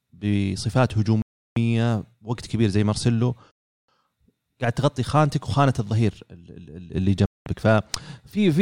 بصفات هجوميه وقت كبير زي مارسيلو قاعد تغطي خانتك وخانه الظهير اللي جنبك ففي في